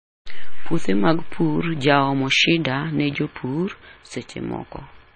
Puothe mag pur jaomo shida ne jopur secchemoko.